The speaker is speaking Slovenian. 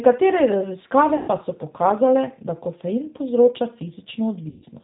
Nekatere raziskave pa so pokazale, da kofein povzroča fizično odvisnost.